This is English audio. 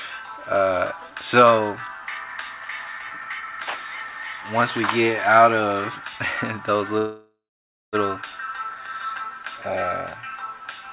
Uh, so once we get out of those little uh,